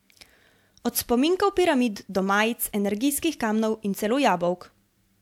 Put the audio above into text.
Od spominkov piramid do majic, energijskih kamnov in celo jabolk.